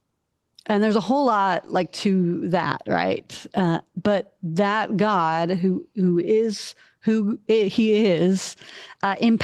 and there's a whole lot like to that, right? Uh, but that God who who is who he is, uh,